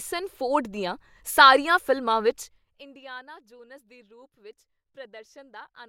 Harrison Ford ਦੀਆਂ ਸਾਰੀਆਂ ਫ਼ਿਲਮਾਂ ਵਿੱਚ ਇੰਡੀਆਨਾ ਜੋਨਸ ਦੇ ਰੂਪ ਵਿੱਚ ਪ੍ਰਦਰਸ਼ਨ ਦਾ